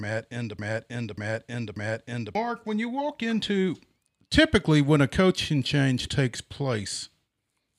Mark, when you walk into typically when a coaching change takes place,